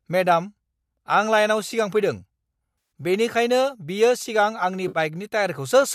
madam, आं लाइनाव सिगां फैदों, बेनिखायनो बियो सिगां आंनि बाइकनि टायारखौसो